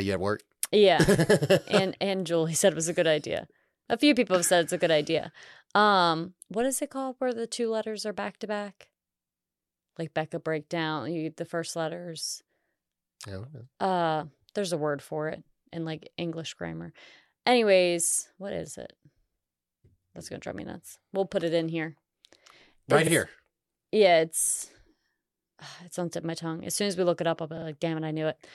you at work. Yeah, and and Julie said it was a good idea. A few people have said it's a good idea. Um, what is it called where the two letters are back to back? Like Becca breakdown. You the first letters. Yeah. Uh, there's a word for it in like English grammar. Anyways, what is it? That's gonna drive me nuts. We'll put it in here. Right it's, here. Yeah, it's ah, it's on tip of my tongue. As soon as we look it up, I'll be like, damn it, I knew it.